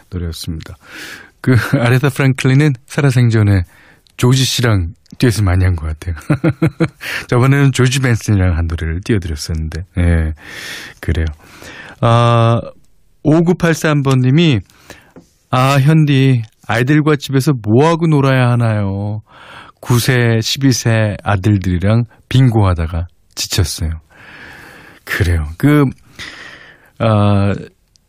노래였습니다. 그 아레타 프랑클린은 살아생전에 조지 씨랑 듀엣을 많이 한 것 같아요. 저번에는 조지 벤슨이랑 한 노래를 띄워드렸었는데, 예, 그래요. 아, 5983번님이, 아, 현디, 아이들과 집에서 뭐하고 놀아야 하나요? 9세, 12세 아들들이랑 빙고 하다가 지쳤어요. 그래요. 그, 아,